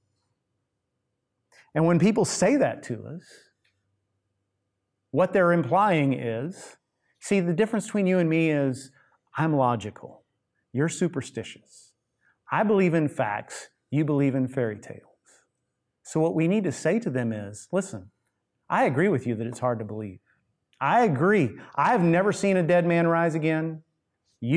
And when people say that to us, what they're implying is see, the difference between you and me is I'm logical, you're superstitious. I believe in facts, you believe in fairy tales. So, what we need to say to them is listen, I agree with you that it's hard to believe. I agree. I've never seen a dead man rise again. You've